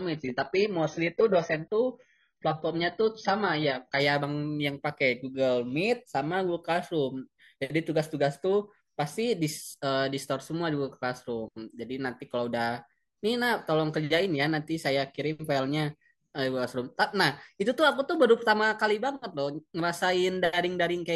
Meet sih. Tapi mostly tuh dosen tuh platformnya tuh sama ya. Kayak abang yang pakai Google Meet sama Google Classroom. Jadi tugas-tugas tuh pasti di, eh, di store semua di Google Classroom. Jadi nanti kalau udah, nih nak tolong kerjain ya. Nanti saya kirim filenya eh, Google Classroom. Ta- Nah itu tuh aku tuh baru pertama kali banget loh ngerasain daring-daring kayak